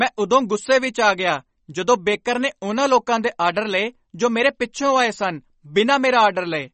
ਉਦੋਂ ਗੁੱਸੇ ਵਿੱਚ ਆ ਗਿਆ ਜਦੋਂ ਬੇਕਰ ਨੇ ਉਨ੍ਹਾਂ ਲੋਕਾਂ ਦੇ ਆਡਰ ਲਏ ਜੋ ਮੇਰੇ ਪਿੱਚੋ ਆਏ ਸਨ ਬਿਨਾਂ ਮੇਰਾ ਆਡਰ ਲਏ।